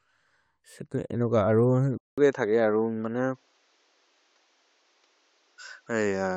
से तु इनो क अरु लगे थके, अरु मन फ्रमे